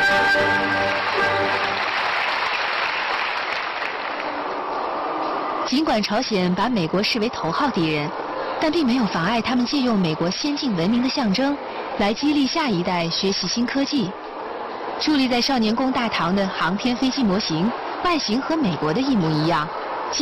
尽管朝鲜把美国视为头号敌人，但并没有妨碍他们借用美国先进文明的象征，来激励下一代学习新科技。矗立在少年宫大堂的航天飞机模型，外形和美国的一模一样，机